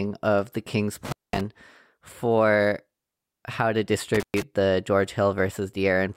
of the King's plan for how to distribute the George Hill versus De'Aaron